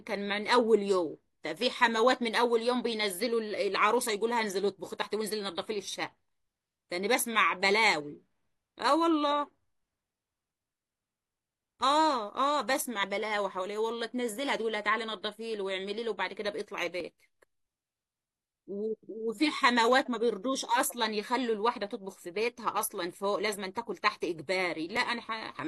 يمكن من اول يوم ده في حموات من اول يوم بينزلوا ال- العروسه يقولها انزلي اطبخي تحت وانزلي نظفي لي الشقه لاني بسمع بلاوي اه والله اه اه بسمع بلاوي حواليه والله تنزلها تقول لها تعالي نضفي له ويعملي له وبعد كده بيطلع بيت و- وفي حموات ما بيرضوش اصلا يخلوا الواحده تطبخ في بيتها اصلا فوق لازم أن تاكل تحت اجباري لا انا ح-